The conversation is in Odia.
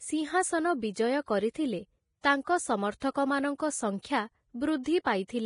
ସିଂହାସନ ବିଜୟ କରିଥିଲେ, ତାଙ୍କ ସମର୍ଥକମାନଙ୍କ ସଂଖ୍ୟା ବୃଦ୍ଧି ପାଇଥିଲା